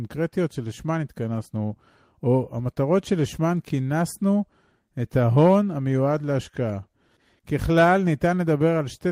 הקונקרטיות שלשמן התכנסנו, או המטרות שלשמן כינסנו את ההון המיועד להשקעה. ככלל, ניתן לדבר על שתי